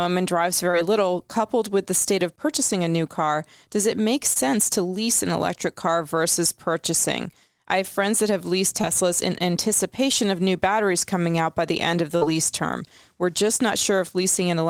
home and drives very little, coupled with the state of purchasing a new car, does it make sense to lease an electric car versus purchasing? I have friends that have leased Teslas in anticipation of new batteries coming out by the end of the lease term. We're just not sure if leasing an